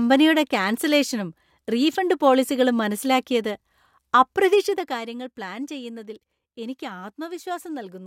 കമ്പനിയുടെ കാന്‍സലേഷനും, റീഫണ്ട് പോളിസികളും മനസിലാക്കിയത് അപ്രതീക്ഷിത കാര്യങ്ങൾ പ്ലാന്‍ ചെയ്യുന്നതിൽ എനിക്ക് ആത്മവിശ്വാസം നൽകുന്നു.